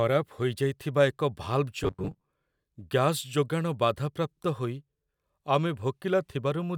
ଖରାପ ହୋଇଯାଇଥିବା ଏକ ଭଲ୍‌ଭ୍‌ ଯୋଗୁଁ ଗ୍ୟାସ୍ ଯୋଗାଣ ବାଧାପ୍ରାପ୍ତ ହୋଇ ଆମେ ଭୋକିଲା ଥିବାରୁ ମୁଁ